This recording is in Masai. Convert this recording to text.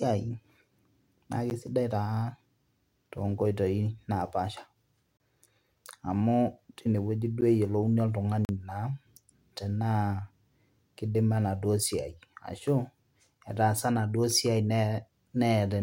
esiai naa kisidai taa tonkoitoi napasha amu tinewueji duo eyiolouni oltung'ani naa tenaa kidima enaduo siai ashu etaasa enaduo siai nee neeta